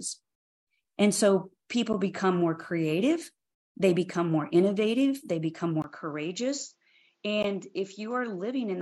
And so people become more creative, they become more innovative, they become more courageous. And if you are living in